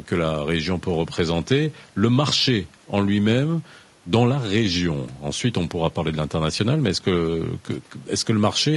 que la région peut représenter. Le marché en lui-même, dans la région. Ensuite, on pourra parler de l'international, mais est-ce que, est-ce que le marché